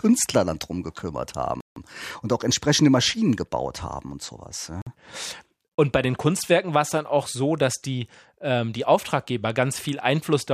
Künstler dann drum gekümmert haben und auch entsprechende Maschinen gebaut haben und sowas. Ja? Und bei den Kunstwerken war es dann auch so, dass die, ähm, die Auftraggeber ganz viel Einfluss